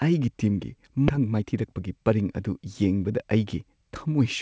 ꯑꯩꯒꯤ ꯇꯤꯝꯒꯤ ꯃꯊꯪ ꯃꯥꯏꯊꯤꯔꯛꯄꯒꯤ ꯄꯔꯤꯡ ꯑꯗꯨ ꯌꯦꯡꯕꯗ ꯑꯩꯒꯤ ꯊꯝꯃꯣꯏ